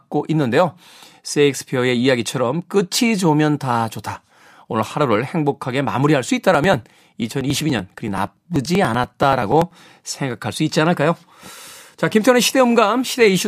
맞고 있는데요. 세익스피어의 이야기처럼 끝이 좋으면 다 좋다. 오늘 하루를 행복하게 마무리할 수 있다라면 2022년 그리 나쁘지 않았다라고 생각할 수 있지 않을까요? 자, 김태현의 시대음감, 시대 이슈들